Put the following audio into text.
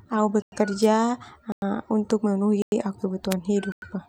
Au bekerja untuk memenuhi au kebutuhan hidup.